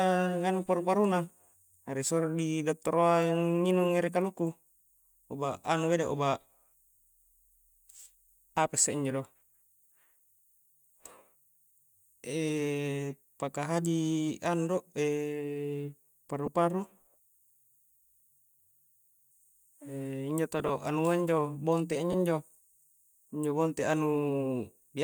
nganu paru-paru na, na ri suro ri dottoroa nginung ere kaluku obat anu bede obat apasse injo do e paka haji anu do paru-paru njo todo anua njo bonte'a injo-njo, injo bonte'a nu